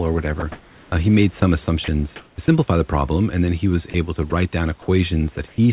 or whatever uh, he made some assumptions to simplify the problem, and then he was able to write down equations that he